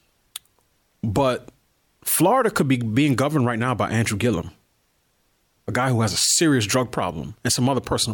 but Florida could be being governed right now by Andrew Gillum, a guy who has a serious drug problem and some other personal